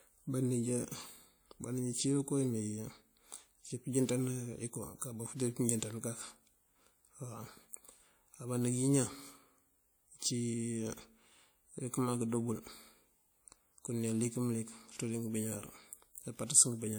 Banijá, banij ací koowí mee wí ací pëjënţan iko abof dí mënjënţal kak waw. Á banij iñan cí akëma këdoo bul akëdu mee cik mëlik kaţú dí ngëbeñuwar kapaţan ngëbeñuwar.